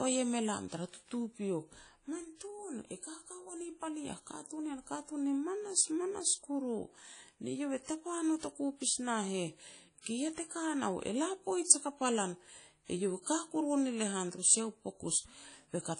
em e lam tara tutupiok". "Man tun, e kaka wa ni pali yah, katun nien a katun ni manas manas kuru, ne nou e tapa notoku pas na heh. Ki ya te ka nau? E la poij hakap a lan, eiau e ka kuru ni lehan turu sia u pokus." Be kat